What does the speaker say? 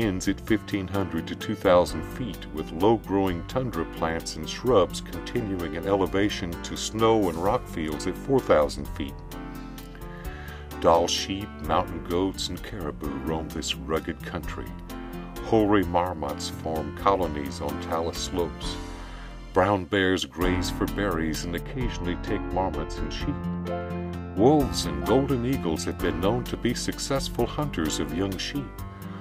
ends at 1500 to 2000 feet with low growing tundra plants and shrubs continuing at elevation to snow and rock fields at 4000 feet. Dall sheep, mountain goats, and caribou roam this rugged country. Hoary marmots form colonies on talus slopes. Brown bears graze for berries and occasionally take marmots and sheep. Wolves and golden eagles have been known to be successful hunters of young sheep.